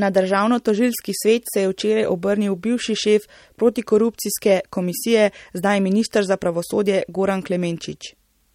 Na državnotožilski svet se je včeraj obrnil bivši šef protikorupcijske komisije, zdaj minister za pravosodje Goran Klemenčič.